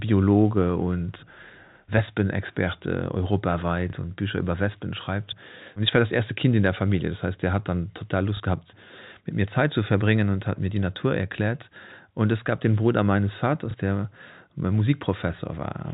Biologe und Wespenexperte europaweit und Bücher über Wespen schreibt. Und ich war das erste Kind in der Familie. Das heißt, der hat dann total Lust gehabt, mit mir Zeit zu verbringen und hat mir die Natur erklärt. Und es gab den Bruder meines Vaters, der Musikprofessor war.